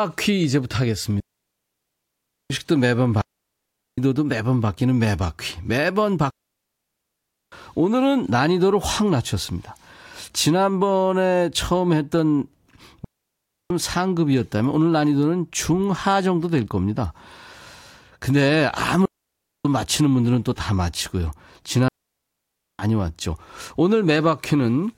이제부터 하겠습니다. 형식도 매번 난이도도 매번 바뀌는 매바퀴. 매번 바뀌는 오늘은 난이도를 확 낮췄습니다. 지난번에 처음 했던 좀 상급이었다면 오늘 난이도는 중하 정도 될 겁니다. 근데 아무리 맞히는 분들은 또 다 맞히고요. 지난주에도 많이 왔죠. 오늘 매 바퀴는